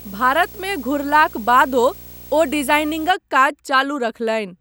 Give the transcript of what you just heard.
भारतमे घुरलाक बादो ओ डिजाइनिंगक काज चालू रखलनि।